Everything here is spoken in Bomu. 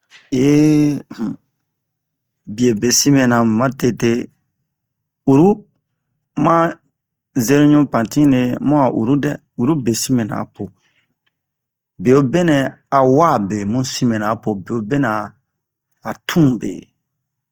e um bwe besin mɛnamu ma tete uru ma zenuɲu pantine mu'a uru dɛ uru besin mɛna apo beobenɛ a wabe mu sin mɛna apo beobenɛ a tunbe